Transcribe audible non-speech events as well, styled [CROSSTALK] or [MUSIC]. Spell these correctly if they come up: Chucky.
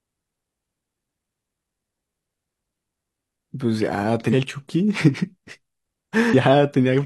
Pues ya tenía el Chucky, [LAUGHS] ya tenía,